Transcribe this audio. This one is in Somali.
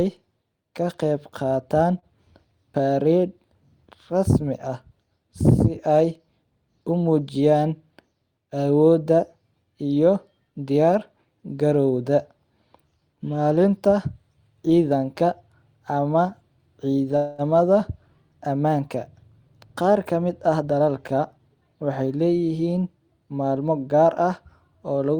ka qeb qatan parade rasmi ah si ee umujiyan awoda iyo diyar galiwga malinta cidhanka ama cidhamaada amanka qar kamiid ah waxee leyihin malmo gar ah oo lagu